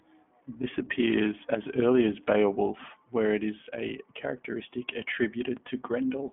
This appears as early as Beowulf where it is a characteristic attributed to Grendel.